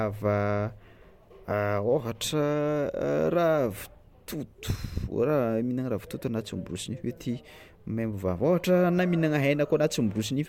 Vava ôhatra a ravitoto, raha mihinagna ravitoto anà tsy miborosy nify mety maimbo vava ôhatra na mihinagna hena koa anà tsy miborosy nify